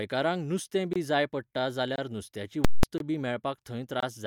गोंयकारांक नुस्तें बी जाय पडटा जाल्यार नुस्त्याची वस्त बी मेळपाक थंय त्रास